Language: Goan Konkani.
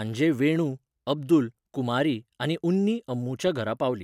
सांजे वेणु, अब्दुल, कुमारी आनी उन्नी अम्मूच्या घरा पावलीं.